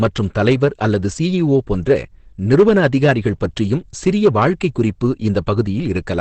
மற்றும் தலைவர் அல்லது சிஈஓ போன்ற நிறுவன அதிகாரிகள் பற்றியும் சிறிய வாழ்க்கைக் குறிப்பு இந்தப் பகுதியில் இருக்கலாம்.